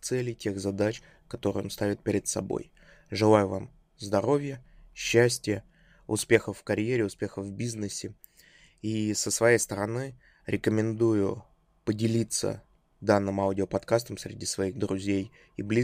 целей, тех задач, которые он ставит перед собой. Желаю вам здоровья, счастья, успехов в карьере, успехов в бизнесе. И со своей стороны рекомендую поделиться данным аудиоподкастом среди своих друзей и